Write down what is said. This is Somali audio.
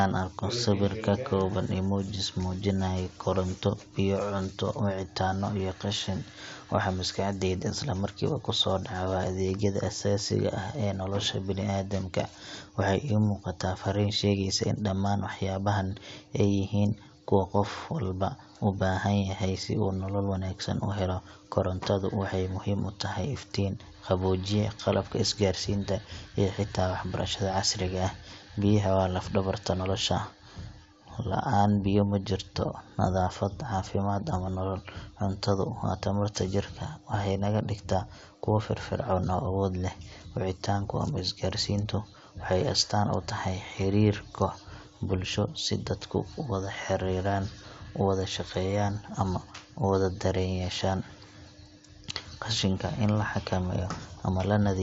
arko sawir ka kooban emojis muujinaya koronto, biyo, cunto, wicitaano iyo qashin, waxa maskaxdayda isla markiiba ku soo dhaca waa adeegyada aasaasiga ah ee nolosha bini’aadamka. Waxay ii muuqataa farriin sheegaysa in dhammaan waxyaabahan ay yihiin kuwa qof walba u baahan yahay si uu nolol wanaagsan u helo. Korontadu waxay muhiim u tahay iftiin, qaboojiye, qalabka isgaarsiinta iyo xitaa waxbarashada casriga ah. Biyaha waa laf-dhabarta nolosha –la’aan biyo ma jirto nadaafad, caafimaad, ama nolol. Cuntadu waa tamarta jirka; waxay naga dhigtaa kuwo firfircoon oo awood leh. Wicitaanku ama isgaarsiintu waxay astaan u tahay xiriirka bulsho – si dadku u wada xiriiraan, u wada shaqeeyaan, ama u wada dareen yeeshaan. Qashinka, in la xakameeyo ama la